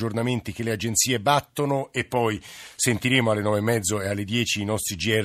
aggiornamenti che le agenzie battono e poi sentiremo alle 9 e mezzo e alle 10 i nostri GR